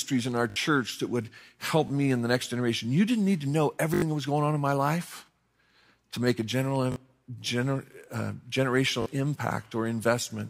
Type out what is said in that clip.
ministries in our church that would help me in the next generation. You didn't need to know everything that was going on in my life to make a general, gener, uh, generational impact or investment.